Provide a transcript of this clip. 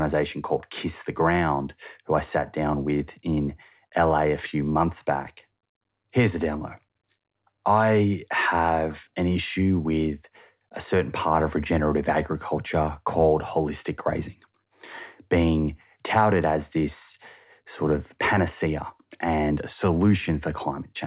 organization called Kiss the Ground, who I sat down with in LA a few months back. Here's the download I have an issue with a certain part of regenerative agriculture called holistic grazing, being touted as this sort of panacea and a solution for climate